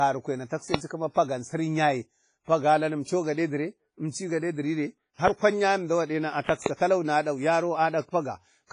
gara kwaya ya takseci kuma pagan sirin yaye pagan emso gadi dire emci gadi durere har kwan yaye emdo gadi na a taksa talla na dau yaro nadauk paga